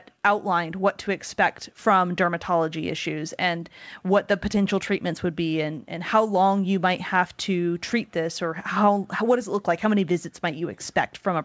outlined what to expect from dermatology issues and what the potential treatments would be and, and how long you might have to treat this or how, how what does it look like how many visits might you expect from a